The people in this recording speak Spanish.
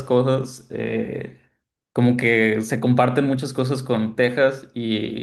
cosas, eh, como que se comparten muchas cosas con Texas y